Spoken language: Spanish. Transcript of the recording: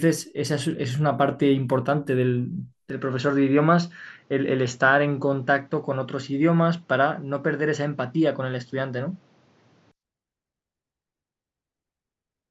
dices, esa es, esa es una parte importante del, del profesor de idiomas, el, el estar en contacto con otros idiomas para no perder esa empatía con el estudiante, ¿no?